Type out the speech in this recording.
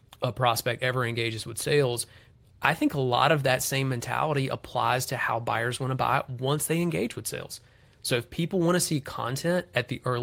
a prospect ever engages with sales I think a lot of that same mentality applies to how buyers want to buy once they engage with sales. So if people want to see content at the early